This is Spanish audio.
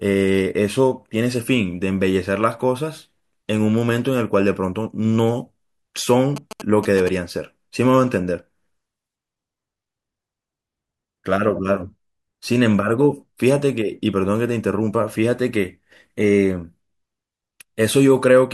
eh, eso tiene ese fin de embellecer las cosas en un momento en el cual de pronto no son lo que deberían ser. ¿Sí me voy a entender? Claro, claro. Sin embargo, fíjate que, y perdón que te interrumpa, fíjate que eh, Eso yo creo